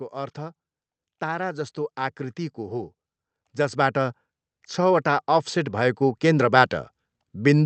अर्थ ताराजस्तो आकृतिको हो, जसबाट छवटा अफसेट भएको केन्द्रबाट बिन्दु